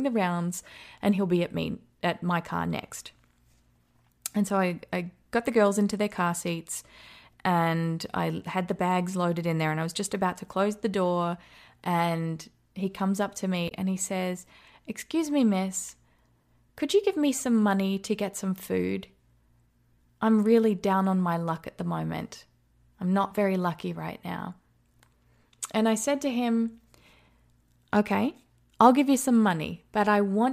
the rounds, and he'll be at me at my car next. And so I, I got the girls into their car seats and I had the bags loaded in there and I was just about to close the door and he comes up to me and he says, "Excuse me, miss, could you give me some money to get some food? I'm really down on my luck at the moment. I'm not very lucky right now." And I said to him, "Okay, I'll give you some money, but I want